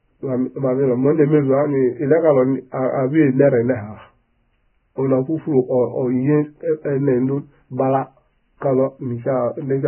Mamilom moneemezo hani iɭeġalo áḃee nereŋ neɦa ona fúlu fúlu óyien enendon bala